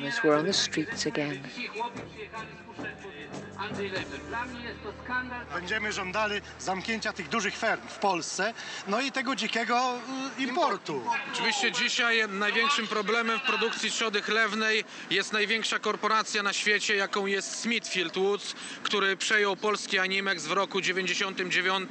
were on the streets again. Andrzej Dla mnie jest to skandal. Będziemy żądali zamknięcia tych dużych ferm w Polsce, no i tego dzikiego y, importu. Oczywiście dzisiaj największym problemem w produkcji trzody chlewnej jest największa korporacja na świecie, jaką jest Smithfield Woods, który przejął polski Animex w roku 99.